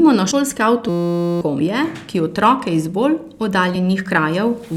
na šolske avtobuse kombije, ki otroke iz bolj oddaljenih krajev